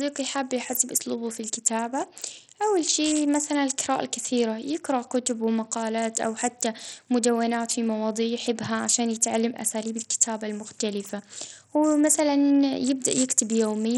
هي المفتاح، اه يشوف أساليب مختلفة منها، اه يكتب يوميا